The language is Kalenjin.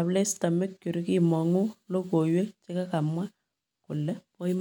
ab Leicester Mercury; kimongu logoiwek chekakemwa kole bo